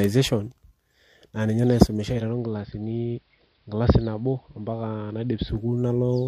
organisation, na ninye naisumisha aiteru nkilasini enkilasi nabo mpaka naidip sukuul nalo